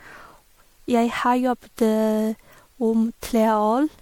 Jeg har jobbet om tre år.